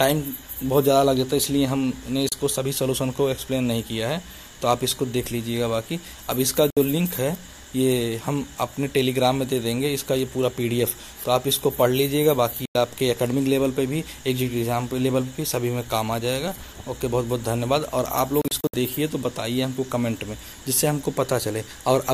time बहुत ज़्यादा लग जाता है इसलिए हमने इसको सभी सोल्यूशन को एक्सप्लेन नहीं किया है तो आप इसको देख लीजिएगा बाकी अब इसका जो लिंक है ये हम अपने टेलीग्राम में दे देंगे इसका ये पूरा पीडीएफ तो आप इसको पढ़ लीजिएगा बाकी आपके एकेडमिक लेवल पे भी एग्जिट एग्ज़ाम लेवल पे भी सभी में काम आ जाएगा ओके बहुत बहुत धन्यवाद और आप लोग इसको देखिए तो बताइए हमको कमेंट में जिससे हमको पता चले और अब